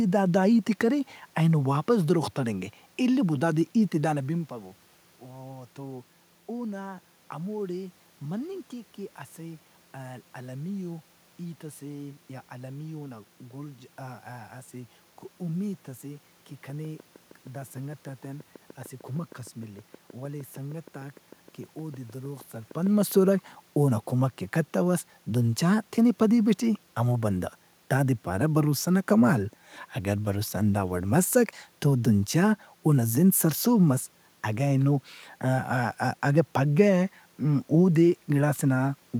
دے دا داہیت ئے کرے، اینو واپس دروغ تڑِنگ اے۔ الِّبودادے ہیت ئے دانا بنپبو آ- تو اونا ہموڑے مننگ کیک کہ اسہ المیئوہیت ئس اے یا المیئو اونا گرج آ-آ-آ- اسہ اُمیت ئس اے کہ کنے داسنگتاتے آن اسہ کمک ئس ملّہِ۔ ولے سنگتاک اودے دروغ سرپند مسرک، اونا کمک ئے کتوس دہن چا تینے پدی بٹےہمو بندغ۔ دادے بھروسہ نا کمال۔ اگر بھروسہ ہندوڑ مس تو دہن چا اونا زند سرسہب مس۔ اگہ اینو ا-ا-ا- اگہ پھگہ گڑاسے نا